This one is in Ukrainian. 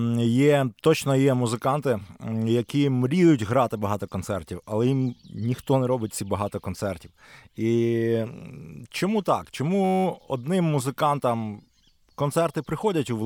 є точно є музиканти, які мріють грати багато концертів, але їм ніхто не робить ці багато концертів. І чому так? Чому одним музикантам концерти приходять у